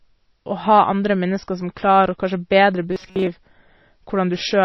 å ha andre mennesker som klarer å kanskje bedre beskrive hvordan du sjøl